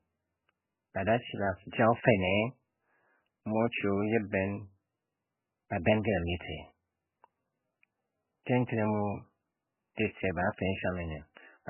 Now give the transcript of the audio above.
ba da chi ba ja ofene e mu ochi o yip ben, ba been kirim ditce ke nkere kitce ba fe nshuam enen